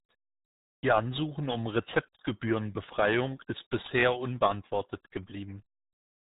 Ihr Ansuchen um Rezeptgebührenbefreiung ist bisher unbeantwortet geblieben.